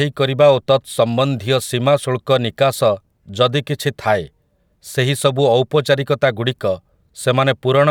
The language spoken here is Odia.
କରିବା ଓ ତତ୍ ସମ୍ବନ୍ଧୀୟ ସୀମାଶୁଳ୍କ ନିକାଶ ଯଦି କିଛି ଥାଏ ସେହିସବୁ ଔପଚାରିକତା ଗୁଡ଼ିକ ସେମାନେ ପୂରଣ